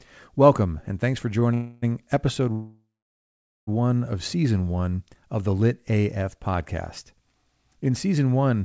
welcome and thanks for joining episode one of season one of the Lit AF podcast. In season one,